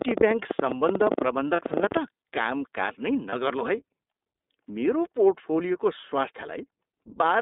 Citibank सम्बन्ध प्रबन्धकसँग त कामकाज नै नगर्नु है! मेरो पोर्टफोलियोको स्वास्थ्यलाई